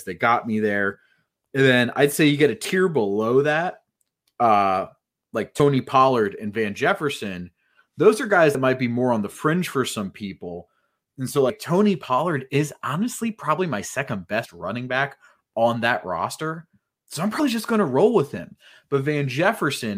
that got me there. And then I'd say you get a tier below that, uh, like Tony Pollard and Van Jefferson. Those are guys that might be more on the fringe for some people. And so, like, Tony Pollard is honestly probably my second best running back on that roster. So I'm probably just going to roll with him. But Van Jefferson